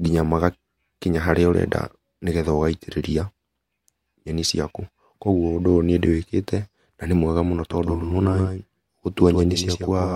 nginya magakinya harĩa ũrenda nĩ getha ũgaĩtĩrĩria nyeni ciakũ, kũogũo ũndũ ũyũ nĩ ndĩwĩkĩte na nĩ mwega mũno tondũ nĩwonaga gũtũa nyeni ciakũ haha